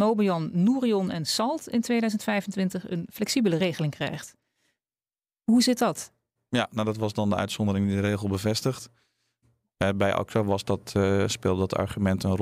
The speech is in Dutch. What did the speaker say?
Nobian, Nourion en Salt in 2025 een flexibele regeling krijgt. Hoe zit dat? Ja, nou dat was dan de uitzondering die de regel bevestigt. Eh, bij AXA was dat, eh, speelde dat argument een